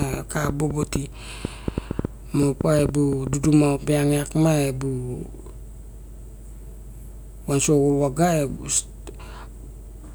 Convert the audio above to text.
xa bobo ti. Mopa ebu duduxuma op iang iak ma. Ebu van so xavu xavaga